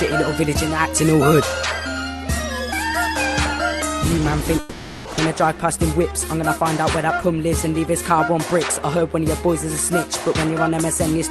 shitty little village and acting all good. You man think when I drive past in whips. I'm gonna find out where that pum lives and leave his car on bricks. I heard one of your boys is a snitch, but when you're on MSN, you